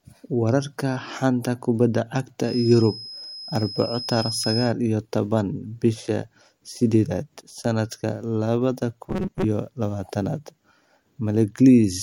Wararka xanta kubada cagta Yurub Arbaco tariq sagal iyo toban bisha sidedad sanadka labada kun iyo labatanad: Magalhaes,